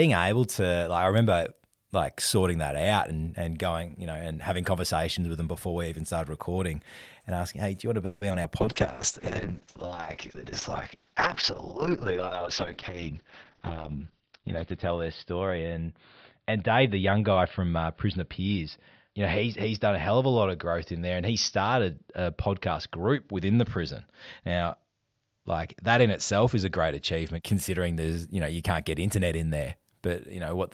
being able to, like, I remember like sorting that out and, and going, you know, and having conversations with them before we even started recording and asking, hey, do you want to be on our podcast? Yeah. And like, they're just like, absolutely. Like, they were so keen. Um, you know, to tell their story. And and Dave, the young guy from uh, Prisoner Peers, you know, he's he's done a hell of a lot of growth in there, and he started a podcast group within the prison. Now, like that in itself is a great achievement, considering there's you know you can't get internet in there. But you know what